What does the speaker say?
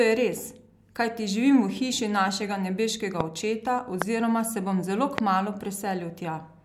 je res, kajti živim v hiši našega nebeškega Očeta oziroma se bom zelo kmalu preselil tja!